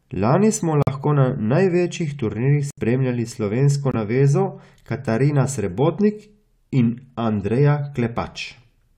Lani smo lahko na največjih turnirjih spremljali slovensko navezo Katarina Srebotnik in Andreja Klepač.